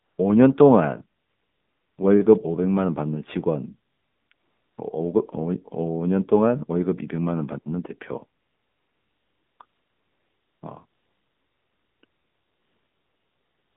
5년 동안 월급 500만 원 받는 직원, 5, 년 동안 월급 200만 원 받는 대표. 어,